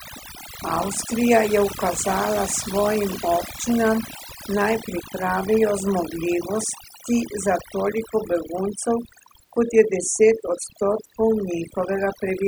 Avstrija je ukazala svojim občinam, naj pripravijo zmogljivosti za toliko beguncev, kot je deset odstotkov njihovega